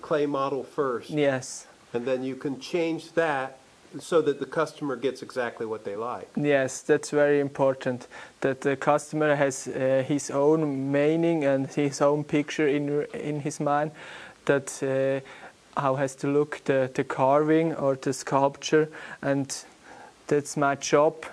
clay model first. Yes. And then you can change that so that the customer gets exactly what they like. Yes, that's very important. That the customer has uh, his own meaning and his own picture in in his mind. That uh, how has to look the the carving or the sculpture, and that's my job